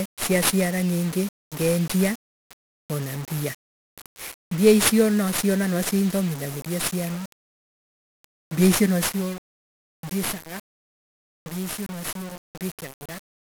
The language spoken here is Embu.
ciaciara nyingi ngendia ngona mbia. Mbia icio naciona nwacio inthomi thagiria ciana mbia icio nwacio ndicaga mbia icio nwacio mbikagira